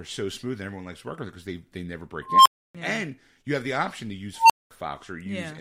so smooth and everyone likes working with it because they, they never break yeah. and you have the option to use Firefox or use yeah.